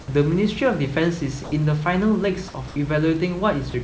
the Ministry of Defence is in the final legs of evaluating what is